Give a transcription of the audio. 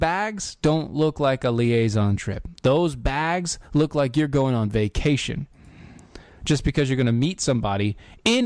bags don't look like a liaison trip. Those bags look like you're going on vacation. Just because you're going to meet somebody in